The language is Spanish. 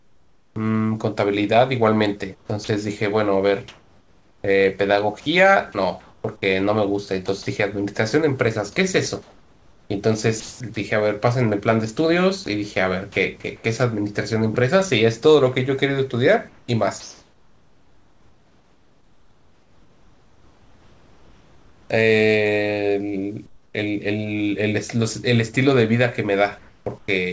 Mm, contabilidad igualmente. Entonces dije, bueno, a ver, eh, pedagogía, no, porque no me gusta. Entonces dije, administración de empresas, ¿qué es eso? Y entonces dije, a ver, pásenme el plan de estudios y dije, a ver, ¿qué, qué, qué es administración de empresas? Y es todo lo que yo he querido estudiar y más. eh, el, el, el, el es- los- el estilo de vida que me da, porque